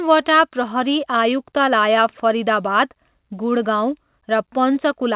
तिनवटा प्रहरी आयुक्तालय फरिदाबाद, गुडगाउँ र पन्चकुला